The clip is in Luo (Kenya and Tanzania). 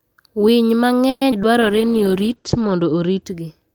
Winy mang'eny dwarore ni orit mondo oritgi.